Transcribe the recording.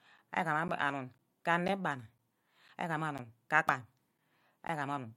ke anebana, ari gama arun ka agban, ari gama anun